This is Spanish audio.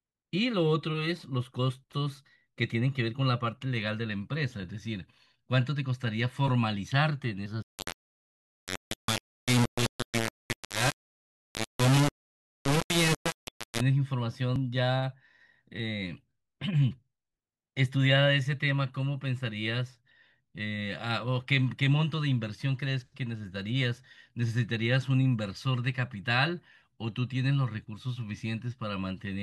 Y lo otro es los costos que tienen que ver con la parte legal de la empresa, es decir, cuánto te costaría formalizarte en esa ciudad, Eh, si cuán- qué impuestos tienes que pagar y cómo, cómo piensas y si tienes información ya eh, estudiada ese tema, ¿cómo pensarías eh, ah, o qué, qué monto de inversión crees que necesitarías? ¿Necesitarías un inversor de capital o tú tienes los recursos suficientes para mantener